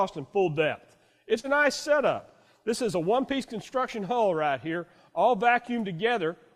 in full depth. It's a nice setup. This is a one piece construction hull right here, all vacuumed together